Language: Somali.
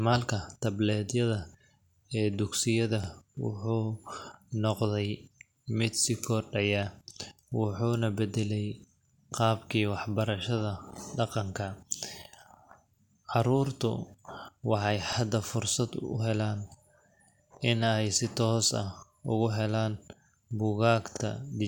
isticmaalka tablet yada ee dugsiyada wuxuu noqday mid sii kordhaya, wuxuuna beddelay qaabkii waxbarashada dhaqanka. Carruurtu waxay hadda fursad u helaan in ay si toos ah ugu helaan buugaagta